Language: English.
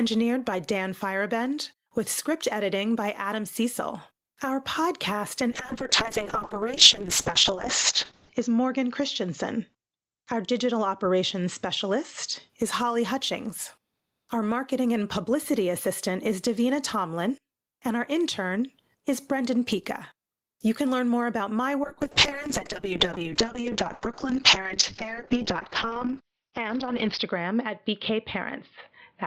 engineered by Dan Feierabend with script editing by Adam Cecil. Our podcast and advertising operations specialist is Morgan Christensen. Our digital operations specialist is Holly Hutchings. Our marketing and publicity assistant is Davina Tomlin, and our intern is Brendan Pika. You can learn more about my work with parents at www.brooklynparenttherapy.com and on Instagram at bkparents.